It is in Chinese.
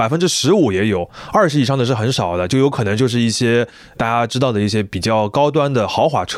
分之十五也有，二十以上的是很少的，就有可能就是一些大家知道的一些比较高端的豪华